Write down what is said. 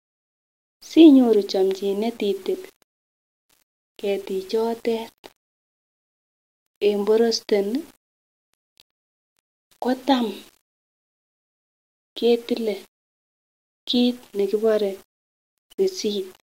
sinyoru chomchinet itil ketik chotet en boreste kotam ketile kit nekibore resipt